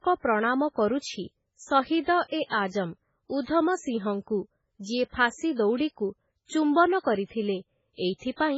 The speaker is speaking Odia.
ପ୍ରଣାମ କରୁଛି ଶହୀଦ ଏ ଆଜମ୍ ଉଧମ ସିଂହଙ୍କୁ, ଯିଏ ଫାଶୀ ଦଉଡ଼ିକୁ ଚୁମ୍ବନ କରିଥିଲେ, ଏଇଥି ପାଇଁ